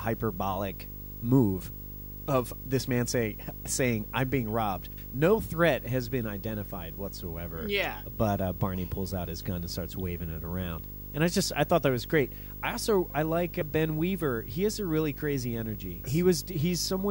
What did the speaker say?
hyperbolic move of this man say, saying, I'm being robbed. No threat has been identified whatsoever. Yeah. But uh, Barney pulls out his gun and starts waving it around. And I just I thought that was great. I also I like uh, Ben Weaver. He has a really crazy energy. He was he's somewhere